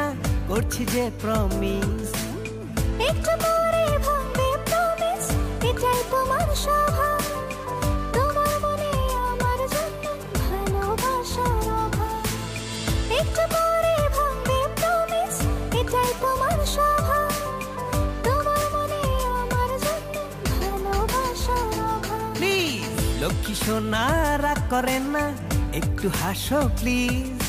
করছি যে প্রমিস একটু করে ভাঙবে প্রমিস এটাই তোমার স্বভাব লক্ষ্মী সোনা রাগ করে না একটু হাসো প্লিজ